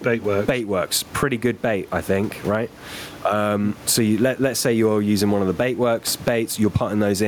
bait works. Bait works, pretty good bait, I think. Right. Mm-hmm. Um, so you, let let's say you're using one of the bait works baits. You're putting those